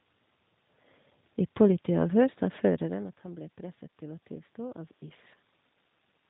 I politiavhør sa føreren at han ble presset til å tilstå av If.